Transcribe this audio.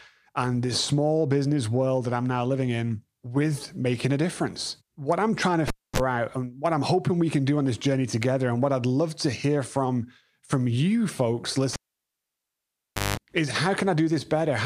and this small business world that I'm now living in with making a difference? What I'm trying to out and what I'm hoping we can do on this journey together and what I'd love to hear from from you folks listening is how can I do this better? How